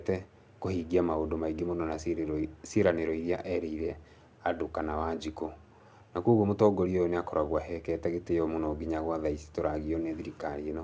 kũhingia maũndũ maingĩ mũno na ciĩranĩro irĩa erĩire andũ kana Wanjikũ. Na kwoguo mũtongoria ũyũ nĩ akoragwo ahekete gĩtĩo mũno nginya gwa thaa ici tũragio nĩ thirikari ĩno.